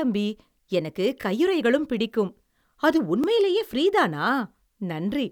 தம்பி, எனக்கு கையுறைகளும் பிடிக்கும் அது உண்மையிலேயே ஃபிரீதானா? நன்றி!